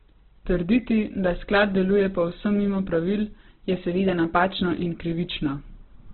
Trditi, da sklad deluje povsem mimo pravil, je seveda napačno in krivično.